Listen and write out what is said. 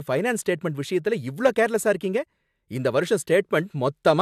Finance statement விஷயத்துல இவ்ளோ கேர்லெஸா இருக்கீங்க? இந்த வருஷம் ஸ்டேட்மெண்ட் மொத்தமா